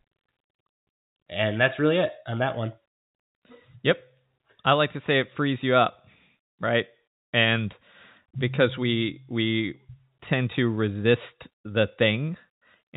And that's really it on that one. Yep. I like to say it frees you up, right? And because we we tend to resist the thing